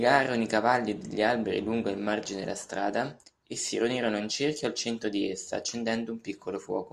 legarono i cavalli a degli alberi lungo il margine della strada e si riunirono in cerchio al centro di essa, accendendo un piccolo fuoco.